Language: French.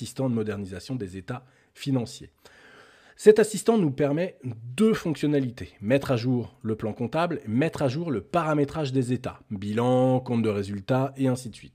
de modernisation des états financiers. Cet assistant nous permet deux fonctionnalités, mettre à jour le plan comptable, mettre à jour le paramétrage des états, bilan, compte de résultat et ainsi de suite.